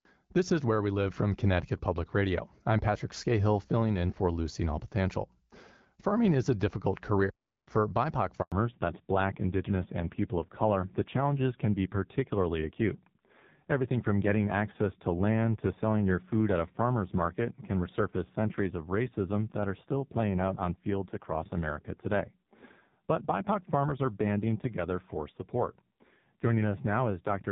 This is Where We Live from Connecticut Public Radio. I'm Patrick Scahill, filling in for Lucy Nalpathanchil. Farming is a difficult career, for BIPOC farmers, that's black, indigenous, and people of color, the challenges can be particularly acute. Everything from getting access to land to selling your food at a farmer's market can resurface centuries of racism that are still playing out on fields across America today but BIPOC farmers are banding together for support. Joining us now is Dr.